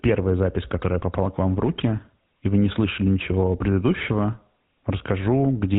первая запись, которая попала к вам в руки, и вы не слышали ничего предыдущего, расскажу, где